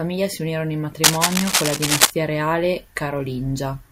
famiglia si unirono in matrimonio con la dinastia reale Carolingia.